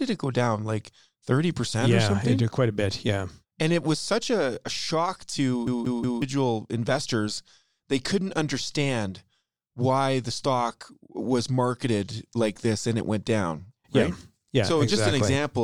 did it go down? Like 30% yeah, or something? Yeah, did quite a bit. Yeah. And it was such a, a shock to individual investors they couldn't understand why the stock was marketed like this and it went down. Right? Yeah. Yeah. So exactly. just an example